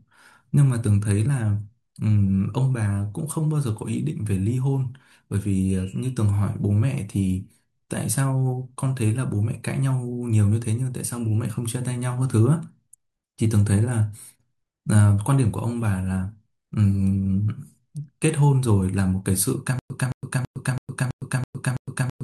nhưng mà từng thấy là ừm, ông bà cũng không bao giờ có ý định về ly hôn bởi vì ờ, như từng hỏi bố mẹ thì tại sao con thấy là bố mẹ cãi nhau nhiều như thế nhưng tại sao bố mẹ không chia tay nhau các thứ á? thì từng thấy là à, quan điểm của ông bà là kết hôn rồi là một cái sự cam